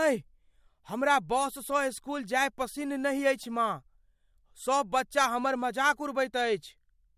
नहि! हमरा बससँ स्कूल जायब पसिन्न नहि अछि, माँ। सभ बच्चा हमर मजाक उड़बैत अछि।